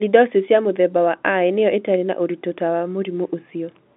Sialidosis ya mũthemba wa I nĩyo ĩtarĩ na ũritũ ta wa mũrimũ ũcio.